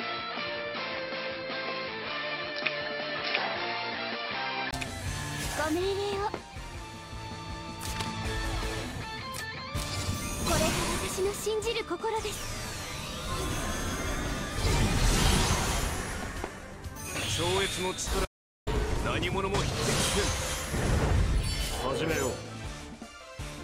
つの力何者も匹敵せん始めよう